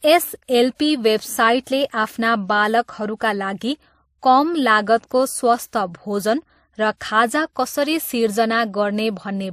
NSLP वेबसाइटले आफ्ना बालकहरूका लागि कम लागतको स्वस्थ भोजन र खाजा कसरी सिर्जना गर्ने भन्ने